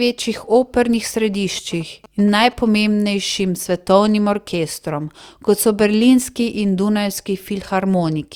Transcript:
največjih opernih središčih in najpomembnejšim svetovnim orkestrom, kot so Berlinski in Dunajski filharmoniki.